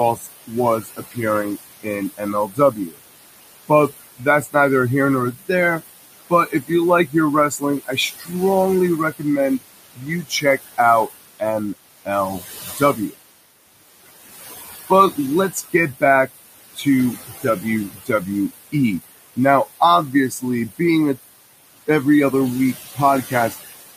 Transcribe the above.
Kross was appearing in MLW. But that's neither here nor there. But if you like your wrestling, I strongly recommend you check out MLW. But let's get back to WWE. Now, obviously, being a every other week podcast,